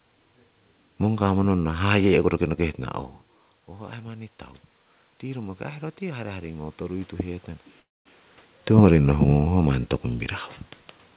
mongka mononro haye'ku roki nokihetana ooh hoho aii manni tau, tii romoki roti harihairngo toruituhetana, tiwongori nohungung, ho manni toku mirahu.